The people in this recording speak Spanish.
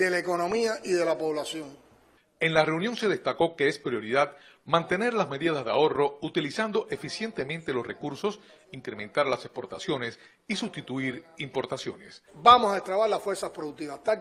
de la economía y de la población? En la reunión se destacó que es prioridad mantener las medidas de ahorro utilizando eficientemente los recursos, incrementar las exportaciones y sustituir importaciones. Vamos a extrabar las fuerzas productivas, tal